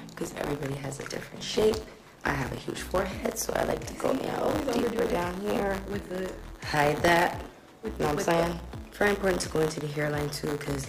because everybody has a different shape. I have a huge forehead, so I like to go see, a little deeper down here. With the hide that. With you know the, what I'm saying? The, very important to go into the hairline too because